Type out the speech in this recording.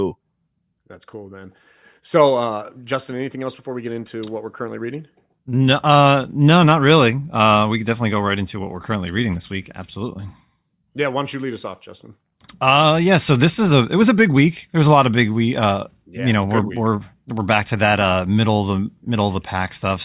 cool. That's cool, man. So uh Justin, anything else before we get into what we're currently reading? No uh no, not really. Uh we could definitely go right into what we're currently reading this week. Absolutely. Yeah, why don't you lead us off, Justin? Uh, yeah. So this is a it was a big week. There was a lot of big we uh yeah, you know we're we're we're back to that uh middle of the middle of the pack stuff.